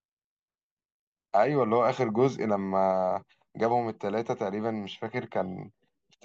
ايوه اللي هو اخر جزء لما جابهم التلاته تقريبا مش فاكر كان